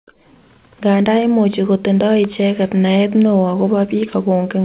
Nganda imuchi kotindoi icheket naet neo akobo biik akongen